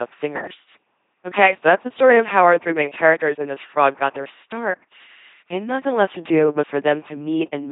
singers. Okay, so that's the story of how our three main characters in this fraud got their start. And nothing left to do but for them to meet and